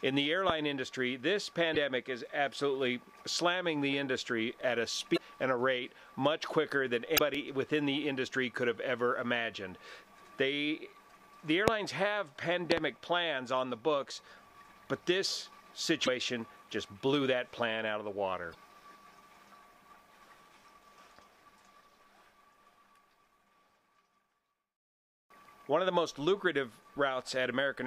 In the airline industry, this pandemic is absolutely slamming the industry at a speed and a rate much quicker than anybody within the industry could have ever imagined. They, the airlines have pandemic plans on the books, but this situation just blew that plan out of the water. One of the most lucrative routes at American